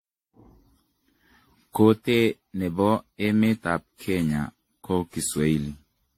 Kotee ne bo emet ab kenya ko kiswahili